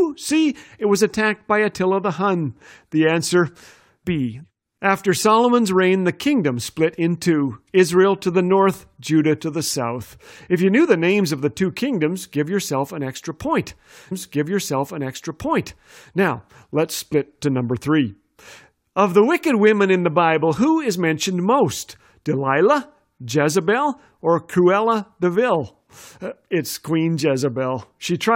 C, it was attacked by Attila the Hun. The answer B, after Solomon's reign, the kingdom split in two Israel to the north, Judah to the south. If you knew the names of the two kingdoms, give yourself an extra point. Now, let's split to number three. Of the wicked women in the Bible, who is mentioned most? Delilah, Jezebel, or Cruella de Vil? Uh, it's Queen Jezebel. She tried